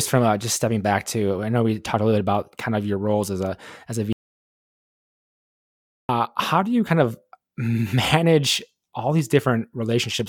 from uh, just stepping back to. I know we talked a little bit about kind of your roles as a as a VC Uh, how do you kind of manage all these different relationships